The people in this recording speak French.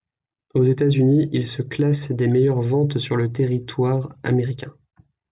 Aux États-Unis, il se classe des meilleures ventes sur le territoire américain.